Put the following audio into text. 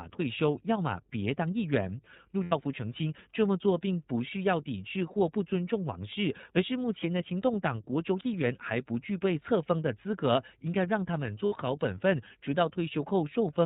退休，要么别当议员。陆兆福澄清，这么做并不是要抵制或不尊重王室，而是目前的行动党国州议员还不具备册封的资格，应该让他们做好本分，直到退休后受封